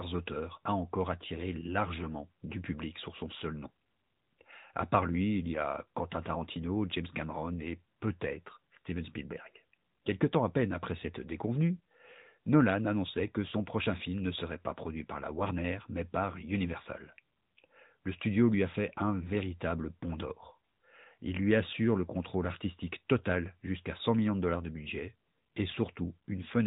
auteurs à encore attirer largement du public sur son seul nom. À part lui, il y a Quentin Tarantino, James Cameron et peut-être Steven Spielberg. Quelque temps à peine après cette déconvenue, Nolan annonçait que son prochain film ne serait pas produit par la Warner, mais par Universal. Le studio lui a fait un véritable pont d'or. Il lui assure le contrôle artistique total jusqu'à 100 millions de dollars de budget, et surtout une fenêtre